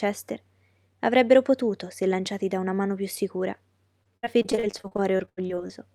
Rochester avrebbero potuto, se lanciati da una mano più sicura, trafeggere il suo cuore orgoglioso,